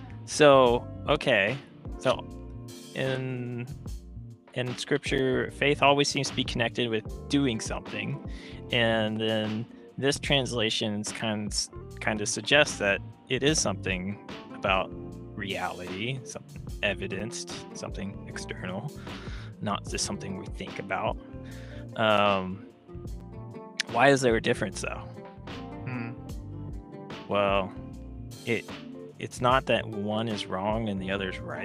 So okay, so in in scripture, faith always seems to be connected with doing something, and then this translation kind of, kind of suggests that it is something about reality, something evidenced, something external, not just something we think about. Um, why is there a difference though? Hmm. Well, it it's not that one is wrong and the other's right